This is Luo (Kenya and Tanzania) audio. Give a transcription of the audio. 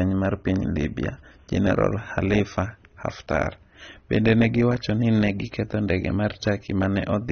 lweny mar piny Libya, Jeneral Khalifa Haftar Bende negiwacho ni ne giketho ndege mar Turkey ma ne odhi